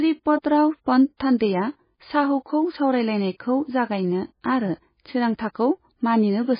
श्रीपतराव पन्त थान्दैआ शाहूखौ सावरायलायनायखौ जागायनो आरो थिरांथाखौ मानिनो